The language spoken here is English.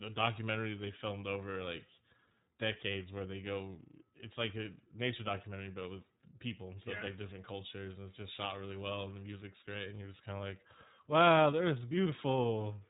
documentary they filmed over like decades where they go. It's like a nature documentary, but with people, so yeah. it's like different cultures, and it's just shot really well, and the music's great, and you're just kind of like, wow, the beautiful.